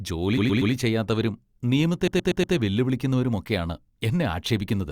ജോലി ചെയ്യാത്തവരും, നിയമത്തെ വെല്ലുവിളിക്കുന്നവരുമൊക്കെയാണ് എന്നെ ആക്ഷേപിക്കുന്നത്.